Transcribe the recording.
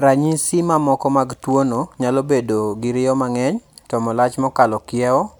Ranyisi mamoko mag tuono nyalo bedo gi riyo mang'eny, tomo lach mokalo kiewo,